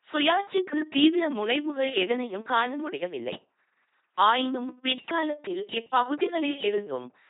சுயாட்சிக்கு தீவிர முனைவுகள் எதனையும் காண முடியவில்லை ஆயினும் பிற்காலத்தில் இப்பகுதிகளில் இருந்தும்